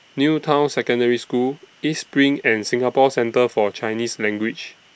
New Town Secondary School East SPRING and Singapore Centre For Chinese Language